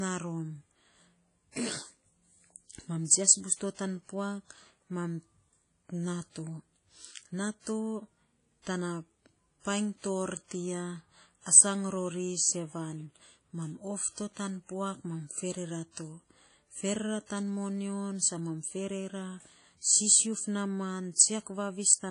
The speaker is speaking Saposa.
naa rom mam jias bus to tan puak, mam naato nato tana painy torr tiya, a sang roro sevan. Mam of to tan puak mam ferera to, ferera tan moyon, sa mam ferera, sisiuf naaman, jiak vavis